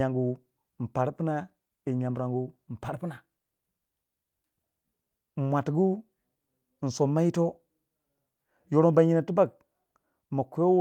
nyangu ịn pardu pina yi nyamirangu ịn pardu pina mwatugu n son ma yito yoron gya ba nyina tibak ma